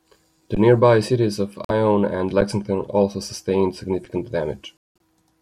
The nearby cities of Ione and Lexington also sustained significant damage.